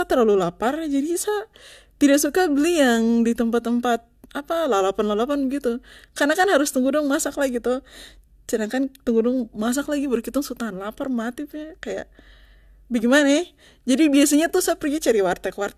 terlalu lapar jadi sa tidak suka beli di yang tempat tempat lalapan lalapan begitu karnakan harus tunggu dong masak lagi toh sedangkan dong masak lagi baru kitong su tahan lapar mati kaya bagaimana jadi biasanya tuh sa cari warteg warteg